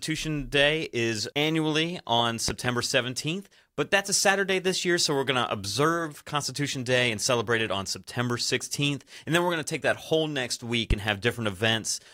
Constitution Day is annually on September 17th, but that's a Saturday this year, so we're going to observe Constitution Day and celebrate it on September 16th. And then we're going to take that whole next week and have different events